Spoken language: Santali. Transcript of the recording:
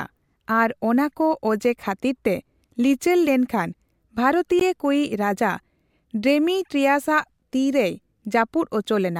ᱟᱨ ᱚᱱᱟᱠᱚ ᱚᱡᱮ ᱠᱷᱟᱹᱛᱤᱨᱛᱮ ᱞᱤᱪᱟᱹᱲ ᱞᱮᱱ ᱠᱷᱟᱱ, ᱵᱷᱟᱨᱚᱛᱤᱭᱟᱹ ᱠᱚᱭᱤᱡᱽ ᱨᱟᱡᱟ ᱰᱮᱢᱤᱴᱨᱤᱭᱟᱥᱟᱜ ᱛᱤ ᱨᱮᱭ ᱡᱟᱹᱯᱩᱫ ᱩᱪᱩᱞᱮᱱᱟ